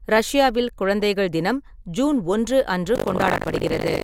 ரஷ்யாவில், குழந்தைகள் தினம் ஜூன் ஒன்று அன்று கொண்டாடப்படுகிறது.